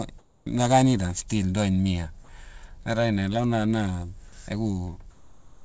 nagani dan still doin mia. Na dainai launa na, egu,